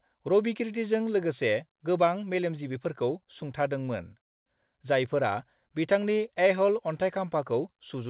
रविकीर्तिजों लोगोसे गोबां मेलेमजिबिफोरखौ सुंथादोंमोन, जायफोरा बिथांनि ऐहोल अन्थायखाम्फाखौ